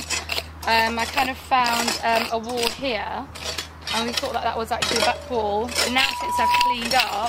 um, I kind of found um, a wall here and we thought that that was actually a back wall but now since I've cleaned up